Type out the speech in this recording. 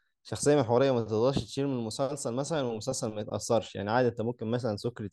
شخصيه محوريه ما تقدرش تشيل من المسلسل مثلا والمسلسل ما يتاثرش يعني عادي انت ممكن مثلا سكر